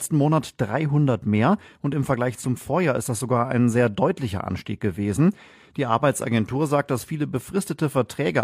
letzten Monat 300 mehr und im Vergleich zum Vorjahr ist das sogar ein sehr deutlicher Anstieg gewesen. Die Arbeitsagentur sagt, dass viele befristete Verträge